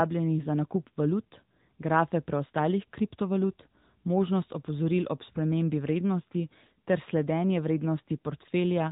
uporabljenih za nakup valut, grafe preostalih kriptovalut, možnost opozoril ob spremembi vrednosti ter sledenje vrednosti portfelja